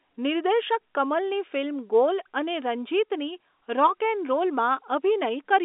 નિર્દેશક કમલની film Goal અને રંજીતની રોક એન્ડ રોલમાં અભિનય